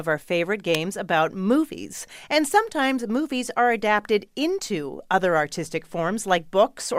of our favorite games about movies. And sometimes movies are adapted into other artistic forms like books or